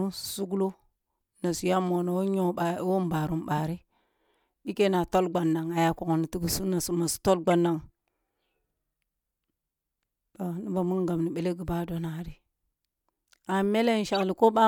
suglo na siya mono who nbarum bari, biken na tol bangsan na aya kogni tigisum na suma su tol bang dang, toh nib amu ngab bele gubado nari, amma mele in shagli ko